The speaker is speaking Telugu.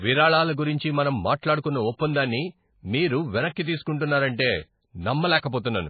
విరాళాల గురించి మనం మాట్లాడుకున్న ఒప్పందాన్ని మీరు వెనక్కి తీసుకుంటున్నారంటే నమ్మలేకపోతున్నాను.